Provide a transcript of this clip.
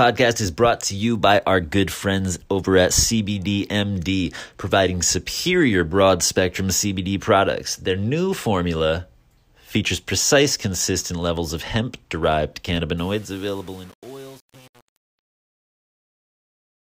podcast is brought to you by our good friends over at CBDMD, providing superior broad spectrum CBD products. Their new formula features precise, consistent levels of hemp derived cannabinoids available in oils, pain relief gel, gummies, topicals,